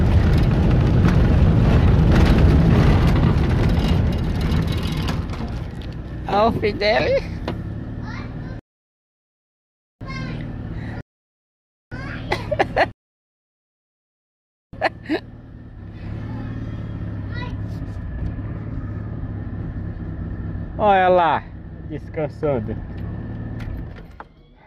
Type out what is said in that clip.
Olha o filho dele. Olha lá, descansando.